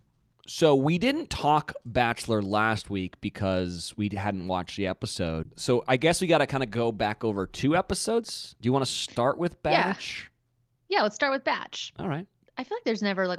So we didn't talk Bachelor last week because we hadn't watched the episode. So I guess we got to kind of go back over two episodes. Do you want to start with Batch? Yeah. yeah, let's start with Batch. All right. I feel like there's never like